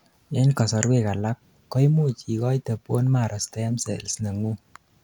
en kasorwek alak, koimuch igoite bone marrow stem cells nengung